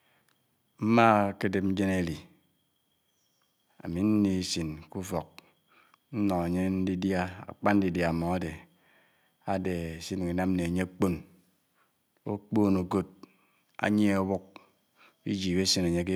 mmákè dèp nnjèn èdi, ámi ndisín ké ufòk nnó ányè ndidià ákpà ndidiá ámo ádè ádè si nyung inàm ñányè ákpòn ákpòn ukèd ániè ábuk iyip ásinè ányè kè